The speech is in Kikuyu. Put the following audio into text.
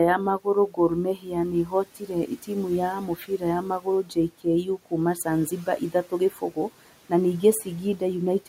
wa magũrũ ya Gor Mahia nĩ ĩhootire timu ya mũbira wa magũrũ ya JKU kuuma Zanzibar 3-0 na ningĩ Singida United